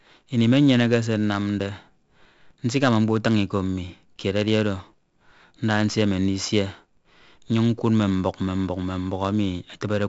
Ini me nyeneke se nnamde, nsikania mkpo utiñ Ike mmi, kied edi Oro nda nsie mme ndise nnyiñ nkud mme mbuk mme mbuk mme mbuk emi etibede